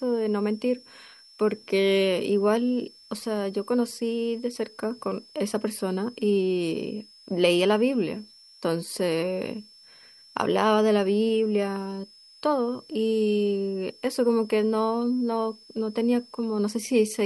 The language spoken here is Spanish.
de no mentir, porque igual, o sea, yo conocí de cerca con esa persona y leía la Biblia. Entonces... hablaba de la Biblia, todo, y eso como que no, no, no tenía como, no sé si se